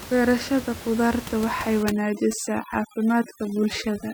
Beerashada khudaarta waxay wanaajisaa caafimaadka bulshada.